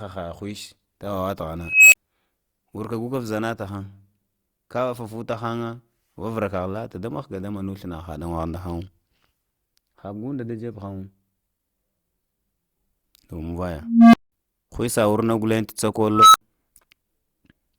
haha hwesh tawa tuvna, wurka wurna vzhina tahan ka fadatahan vavraka lata da mhga da muna jathlana ha ha ɗa gwaha tahan ha guda da job hanwo to muvaya, hwesa wurna gulen, ta tsakolo